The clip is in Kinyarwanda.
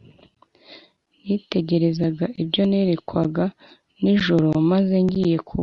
Nitegerezaga ibyo nerekwaga nijoro maze ngiye